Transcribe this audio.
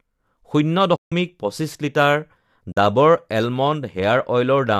শূন্য, দশমিক পঁচিছ লিটাৰ ডাৱৰ এলমণ্ড হেয়াৰ অইলৰ